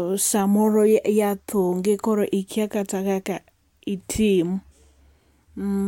samoro yath onge koro ikia kata kaka itim.